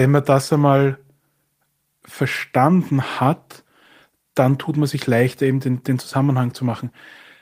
man das einmal verstanden hat, dann tut man sich leichter, eben den, den Zusammenhang zu machen.